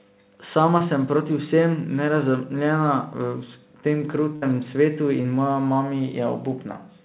Sama sem proti vsem, nerazumljena v tem krutem svetu in moja mami je obupna ...